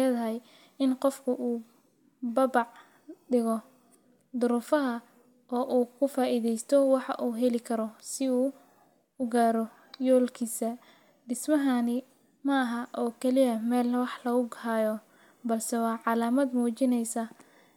leedahay in qofku u babac dhigo duruufaha oo uu ka faa’iideysto waxa uu heli karo si uu u gaaro yoolkiisa. Dhismahani ma aha oo kaliya meel wax lagu hayo, balse waa calaamad muujinaysa